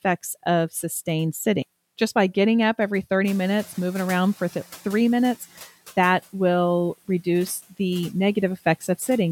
effects of sustained sitting. Just by getting up every 30 minutes, moving around for th- 3 minutes, that will reduce the negative effects of sitting.